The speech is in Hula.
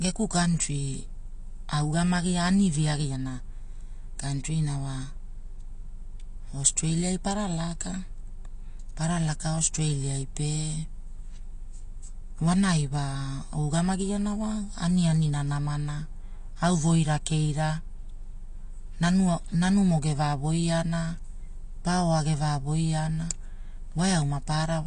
geku kaantri augama, anivi agiaana, kaantrina wa ostrailiai para laka. Para laka ostrailiai pe ogamani gena wa, aniani nanamara, au woira keira, nanumo gera woiana, paoa geva waiang, wa eau maparana